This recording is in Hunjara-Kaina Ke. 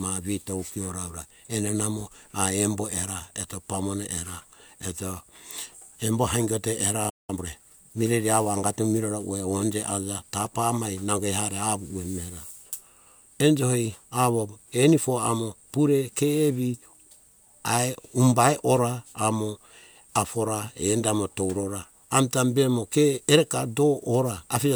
ai vuto ukiora awora, enena mo ma embo era pamone era, eto embo haingote era awo embo mireri awo angato mirora ueh onje aja tapa amai nango ehare awo ueh mera. Enjo hoi enifu amo pure ke evi ai humbai ora amo afora enda emo tourora amita bemo ke ereka do ora afija